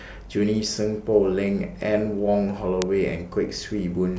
Junie Sng Poh Leng Anne Wong Holloway and Kuik Swee Boon